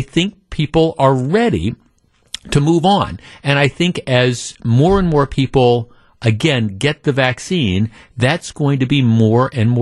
think people are ready to move on. And I think as more and more people Again, get the vaccine. That's going to be more and